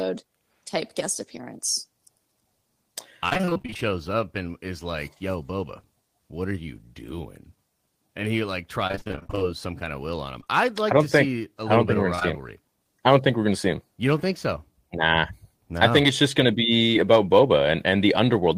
type guest appearance. I hope he shows up and is like, "Yo, Boba, what are you doing?" And he like tries to impose some kind of will on him. I'd like to think, see a little bit of rivalry. I don't think we're going to see him. You don't think so? Nah. No. I think it's just going to be about Boba and, and the underworld.